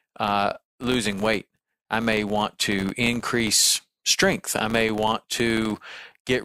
uh, losing weight. I may want to increase strength. I may want to get